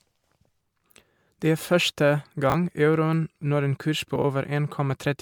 Det er første gang euroen når en kurs på over 1,39